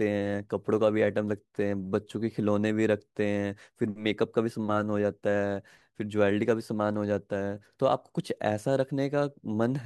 हैं कपड़ों का भी आइटम रखते हैं बच्चों के खिलौने भी रखते हैं फिर मेकअप का भी सामान हो जाता है फिर ज्वेलरी का भी सामान हो जाता है तो आपको कुछ ऐसा रखने का मन